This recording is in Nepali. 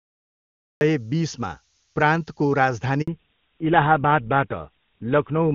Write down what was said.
सय बिसमा प्रान्तको राजधानी इलाहाबादबाट लखनऊमा